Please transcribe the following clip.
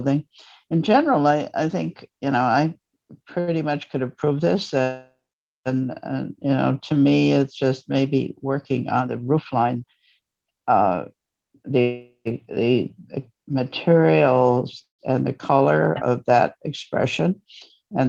building in general, I, I think, you know, I pretty much could have proved this. and, and, you know, to me, it's just maybe working on the roofline, uh, the, the materials and the color of that expression, and